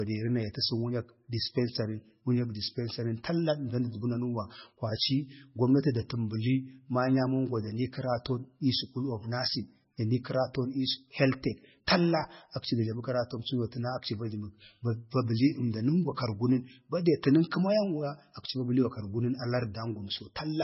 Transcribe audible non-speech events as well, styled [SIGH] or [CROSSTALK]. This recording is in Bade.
baderi na ya təsək wunyak dispensarin wunyak dispensarin talla əmdan ədgə nanuwa. kwaci gomnati də təmbəli manyamonga da jləmə kəraton ii sukul of nusin, da jləmə kəraton ii hel tek talla akci da jləmə keratomsəno təna akci va jləmə va [HESITATION] badetənən kəma ayangwa va bələwa kargunən a lardangwamso talla